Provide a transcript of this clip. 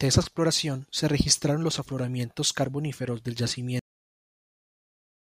esa exploración se registraron los afloramientos carboníferos del yacimiento